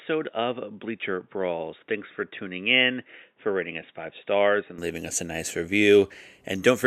episode of Bleacher Brawls. Thanks for tuning in, for rating us five stars, and leaving us a nice review. And don't